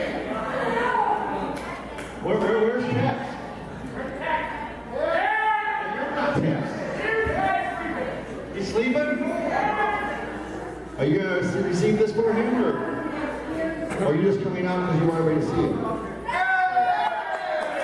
received this for a Or are you just coming out because you want everybody to see it?